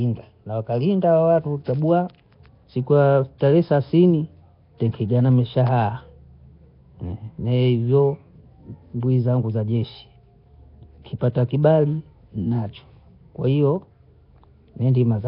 na wakalinda hao watu ikabuya siku ya tarehe selasini tekiganya mishahara, mwe hivyo mbuyi zangu za jeshi, kipata kibali nnacho, kwa hiyo ndima